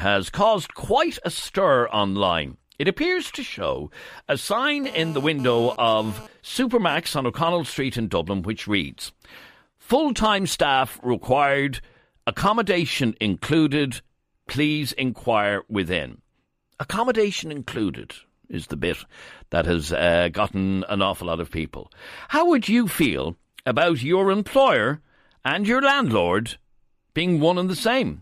has caused quite a stir online. It appears to show a sign in the window of Supermac's on O'Connell Street in Dublin, which reads Full time staff required, accommodation included, please inquire within. Accommodation included is the bit that has uh, gotten an awful lot of people. How would you feel about your employer and your landlord being one and the same.